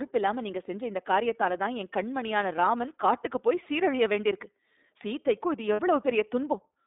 பொறுப்பில்லாம நீங்க செஞ்ச இந்த காரியத்தால தான் என் கண்மணியான ராமன் காட்டுக்கு போய் சீரழிய வேண்டியிருக்கு சீத்தைக்கும் இது எவ்வளவு பெரிய துன்பம்